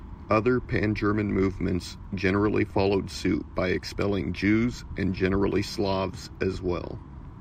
Other pan-German movements generally followed suit by expelling Jews and generally Slavs as well.